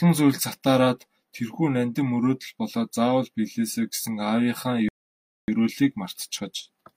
олон зүйлд сатаараад тэрхүү нандин мөрөөдөл болоод заавал биелээсэй гэсэн аавынхаа ерөөлийг мартчихаж.